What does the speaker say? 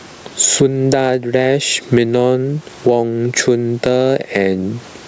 Sundaresh Menon Wang Chunde and